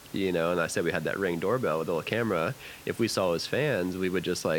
you know, and I said we had that ring doorbell with a little camera. If we saw his fans, we would just